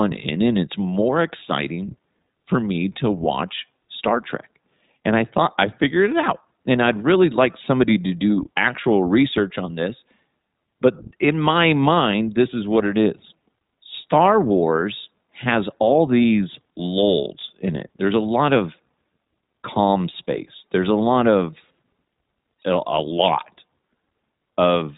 in, and it's more exciting for me to watch Star Trek. And I thought I figured it out. And I'd really like somebody to do actual research on this, but in my mind, this is what it is. Star Wars has all these lulls in it. There's a lot of calm space. There's a lot of a lot of